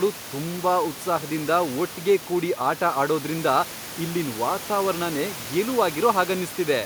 ತುಂಬಾ ಉತ್ಸಾಹ್ದಿಂದ ಒಟ್ಗೆ ಕೂಡಿ ಆಟ ಆಡೋದ್ರಿಂದ ಇಲ್ಲಿನ್ ವಾತಾವರಣನೇ ಗೆಲುವಾಗಿರೋ ಹಾಗನ್ನಿಸ್ತಿದೆ.